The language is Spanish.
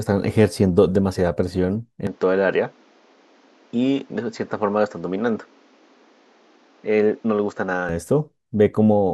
están ejerciendo demasiada presión en toda el área y de cierta forma lo están dominando. Él no le gusta nada de esto, ve cómo